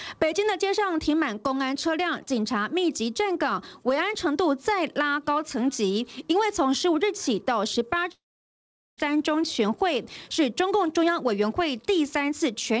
京的街上停满公安车辆，警察密集站岗，维安程度再拉高层级。因为从十五日起到十八三中全会，是中共中央委员会第三次全